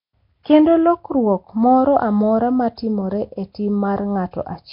Kendo lokruok moro amora ma timore e tim mar ng’ato